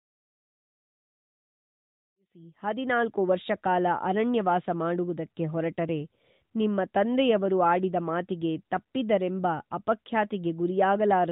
ನಾರುಬಟ್ಟೆಯನ್ನುಟ್ಟು ಜಟೆಯನ್ನು ಧರಿಸಿ ಹದಿನಾಲ್ಕು ವರ್ಷಕಾಲ ಅರಣ್ಯವಾಸ ಮಾಡುವುದಕ್ಕೆ ಹೊರಟರೆ ನಿಮ್ಮ ತಂದೆಯವರು ಆಡಿದ ಮಾತಿಗೆ ತಪ್ಪಿದರೆಂಬ ಅಪಖ್ಯಾತಿಗೆ ಗುರಿಯಾಗಲಾರರು